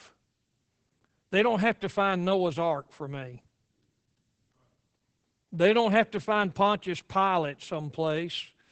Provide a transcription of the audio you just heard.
They don't have to find Noah's Ark for me. They don't have to find Pontius Pilate someplace